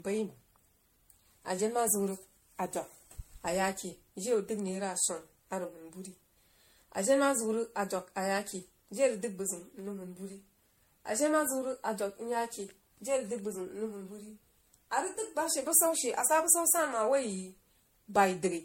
mbai ri mang a jen mahziu rig a dwag a yag keh jire wuh dəg naira swana a ry huun buh ri a jen mah ziu rig a dwag yah keh jire a rig dəg muh huun buh ri a rig dəg bah she busau she asah busau sannu mang awoi yi bai dəghi